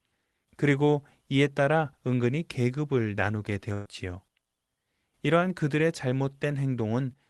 그리고 이에 따라 은근히 계급을 나누게 되었지요. 이러한 그들의 잘못된 행동은